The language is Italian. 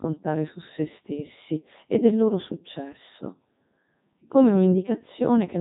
contare su se stessi e del loro successo, come un'indicazione che